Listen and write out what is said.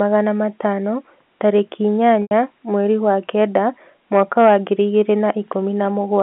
magana matano tarĩki inyanya mweri wa Kenda mwaka wa ngiri igĩri na ikũmi na